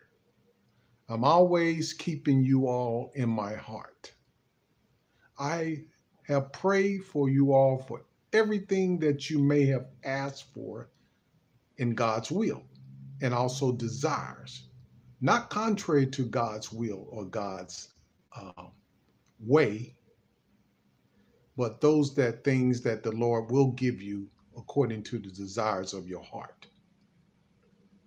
I'm always keeping you all in my heart. I have prayed for you all for everything that you may have asked for in God's will and also desires, not contrary to God's will or God's um, way, but those that things that the Lord will give you according to the desires of your heart.